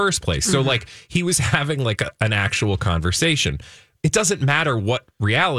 first place. Mm-hmm. So, like, he was having like a, an actual conversation. It doesn't matter what reality